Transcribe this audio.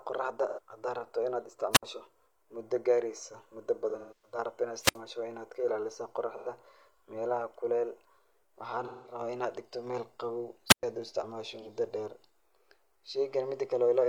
qoraxda hadaa hadaa rabto in aad istacmaasho mudo gaaraysa mudo badan hadaa rabto in aad istacmaasho waa in aad ka ilaalisaa qoraxda, meelaha kuleel, waxaana rabaa in aad dhikto meel qabow aad u istacmaasho mudo dheer. Shaygan mida kale oo loo